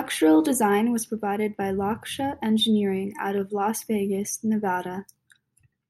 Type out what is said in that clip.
Structural design was provided by Lochsa Engineering out of Las Vegas, Nevada.